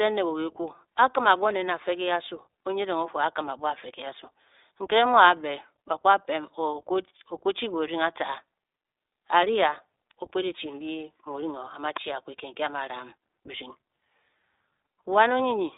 tcen ne wo ke kwu, a-kim abwo a fe ke kasu, o nyiding o fu aa-kim abwo o-fe ke kasu, nkere mu a a-be ba kwu a pem or o ku o-chi i boorying atca, a ri a o kped e chi mbi mu o ring o a mu a chi kiked nki a mu a ram birdying. wan onyinyi